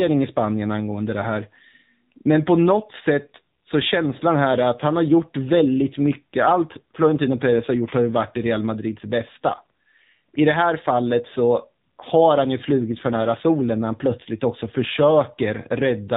i Spanien angående det här. Men på något sätt så känslan här är att han har gjort väldigt mycket. Allt Florentino Perez har gjort har ju varit i Real Madrids bästa. I det här fallet så har han ju flugit för nära solen när han plötsligt också försöker rädda